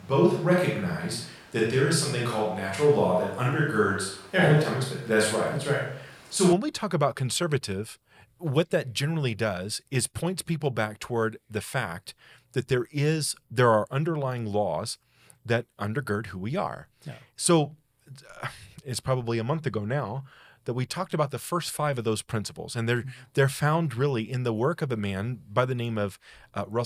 both recognize that there is something called natural law that undergirds Everything. all time That's right. That's right. So when we talk about conservative, what that generally does is points people back toward the fact that there is there are underlying laws that undergird who we are. Yeah. So uh, it's probably a month ago now that we talked about the first five of those principles, and they're they're found really in the work of a man by the name of uh, Russell